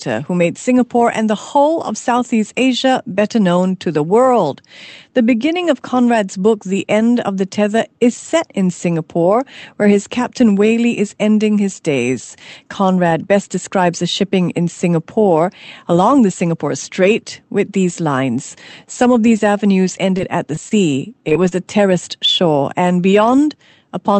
who made Singapore and the whole of Southeast Asia better known to the world. The beginning of Conrad's book, The End of the Tether, is set in Singapore, where his captain Whaley is ending his days. Conrad best describes the shipping in Singapore along the Singapore Strait with these lines. Some of these avenues ended at the sea. It was a terraced shore, and beyond, upon